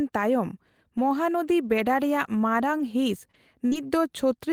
ᱛᱟᱭᱚᱢ ᱢᱚᱦᱟᱱᱚᱫᱤ ᱵᱮᱰᱟ ᱨᱮᱭᱟᱜ ᱢᱟᱨᱟᱝ ᱦᱤᱸᱥ ᱱᱤᱛᱫᱚ